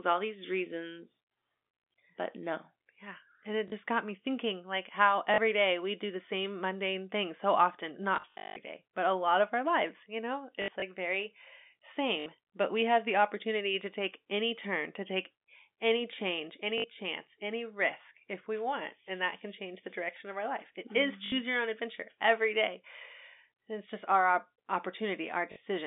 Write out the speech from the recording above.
all these reasons. But no. And it just got me thinking like how every day we do the same mundane thing so often, not every day, but a lot of our lives, you know? It's like very same, but we have the opportunity to take any turn, to take any change, any chance, any risk if we want, and that can change the direction of our life. It mm-hmm. is choose your own adventure every day. It's just our op- opportunity, our decision